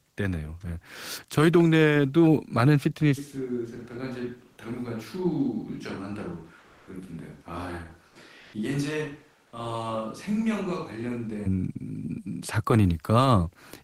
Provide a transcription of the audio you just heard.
때네요. 네. 저희 동네도 많은 피트니스 센터가 이제 당분간 추점한다고 그랬던데 아야 이게 이제 어, 생명과 관련된 사건이니까